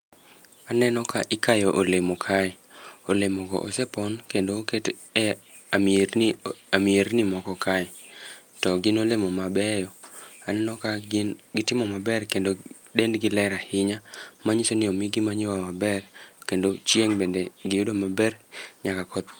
Aneno ka ikayo olemo kae, olemo go osepon kendo oket e amierni, amierni moko kae, to gin olemo mabeyo. Aneno ka gin gitimo maber kendo dendgi ber ahinya. Manyiso ni omi gi manyiwa maber, kendo chieng' bende giyudo maber, nyaka